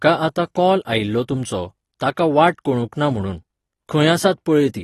आतां कॉल आयिल्लो तुमचो, ताका वाट कळूंक ना म्हणून. खंय आसात पळय तीं.